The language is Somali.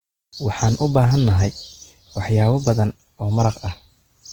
Waxaan u baahanahay waxyaabo badan oo maraq ah.